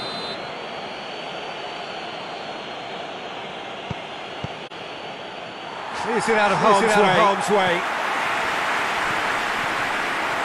Is it out of harm's way.